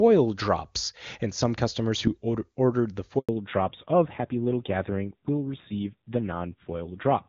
foil drops, and some customers who order- ordered the foil drops of Happy Little Gathering will receive the non foil drops.